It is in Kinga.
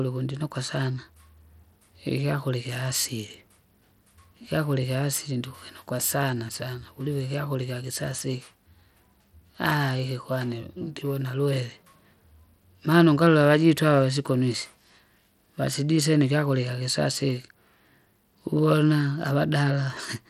kundinuka sana, ikyakura ikya asili, ikyakura ikya asili ndikwinuka sana sana kuliko ikyakura ikyakisasa iki, aaha! ikikwanae ndiwuna lwere. Maana ungalola vajito ava sikonuise, basi jise nikyakurya ikyakisasa iki, ughona avadala